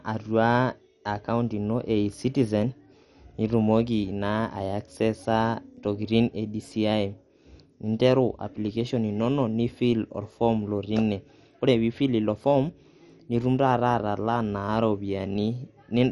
atua akaunt ino e eCitizen nitumoki naa aiaccessa intokitin e DCI ninteru application inonok, nifill orform lotii ine. Kore piifil ilo form, nitum taata atalaa naa iropiani